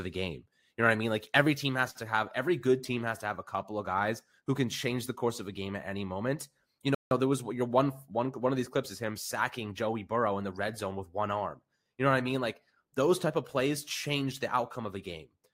of a game. You know what I mean? Like every team has to have every good team has to have a couple of guys who can change the course of a game at any moment you know, there was your one one one of these clips is him sacking Joey Burrow in the red zone with one arm. You know what I mean? Like those type of plays change the outcome of a game.